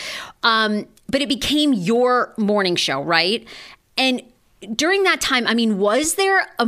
Um, but it became your morning show, right? And during that time, I mean, was there a